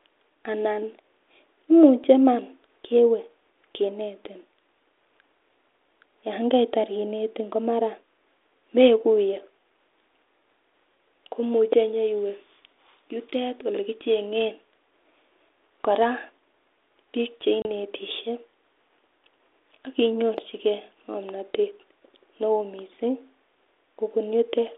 anan imuche Iman kewee kinetin yon kaitar kinetin komara mekuye komuche yutet olekichengen. Koraa bik cheinetishe akinyorchigee ngomnotet neo missing kobun yutet